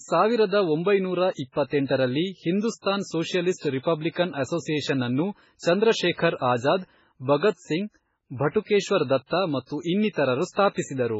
ಸಾವಿರದ ಒಂಬೈನೂರ ಇಪ್ಪತ್ತೆಂಟರಲ್ಲಿ, ಹಿಂದೂಸ್ತಾನ್ ಸೊಷಿಯಲಿಸ್ಟ್ ರಿಪಬ್ಲಿಕನ್ ಅಸೋಸಿಯೇಷನ್ ಅನ್ನು ಚಂದ್ರಶೇಖರ್ ಅಜಾದ್ ಭಗತ್ ಸಿಂಗ್ ಭಟುಕೇಶ್ವರ್ ದತ್ತ ಮತ್ತು ಇನ್ನಿತರರು ಸ್ಥಾಪಿಸಿದರು.